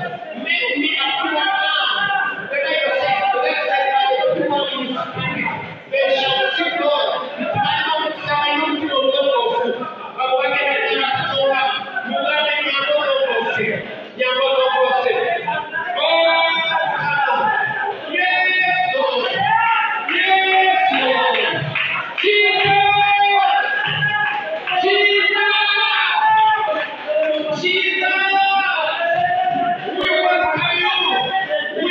Amen.